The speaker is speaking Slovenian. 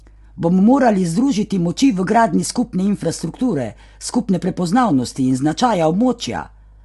Bomo morali združiti moči v gradnji skupne infrastrukture, skupne prepoznavnosti in značaja območja?